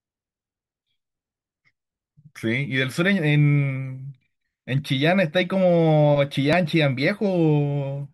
sí. Y del sur en, en, en Chillán está ahí como Chillán, Chillán Viejo.